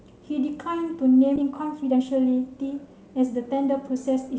he declined to name citing confidentiality as the tender process is